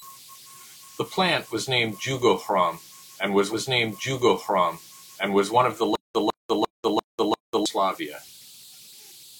The plant was named "Jugohrom", and was one of the Yugoslavia.